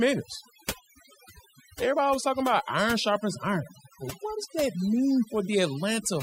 minutes, everybody was talking about iron sharpens iron. But what does that mean for the Atlanta